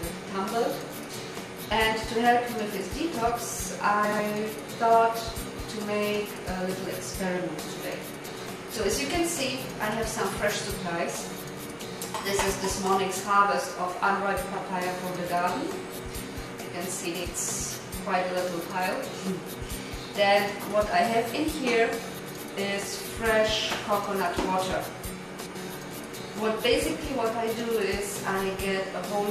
have tumbled. And to help him with his detox, I thought to make a little experiment today. So as you can see, I have some fresh supplies. This is this morning's harvest of unripe papaya from the garden you can see it's quite a little pile. Then what I have in here is fresh coconut water. What basically what I do is I get a whole